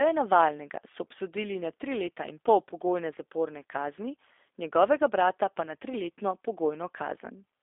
Navalnega so obsodili na tri leta in pol pogojne zaporne kazni, njegovega brata pa na triletno pogojno kazen.